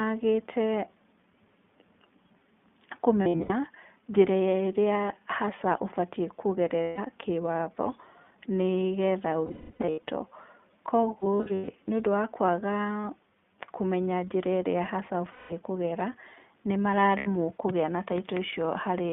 magĩte kũmenya njĩra ĩrĩa hasa ũbatie kũgerera kĩwatho nĩgetha ũgĩe taito, kwoguo nĩ ũndũ wa kwaga kũmenya njĩra ĩria hasa ũbatie kũgeria nĩ maremwo kũgĩa na taito icio harĩ,